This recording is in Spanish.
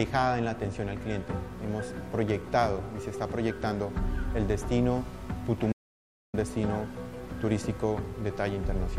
reflejada en la atención al cliente. Hemos proyectado y se está proyectando el destino Putumayo un destino turístico de talla internacional.